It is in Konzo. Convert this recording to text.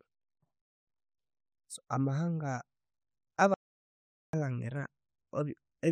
so amahanga abandi bakalhangira